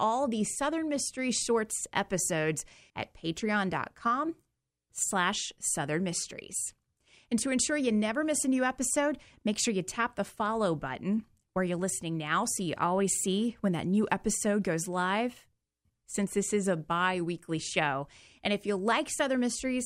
all the Southern Mystery Shorts episodes at patreon.com slash Southern Mysteries. And to ensure you never miss a new episode, make sure you tap the follow button where you're listening now so you always see when that new episode goes live since this is a bi weekly show. And if you like Southern Mysteries